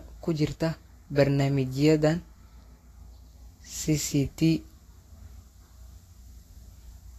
ku jirta barnaamijyada barashada cctv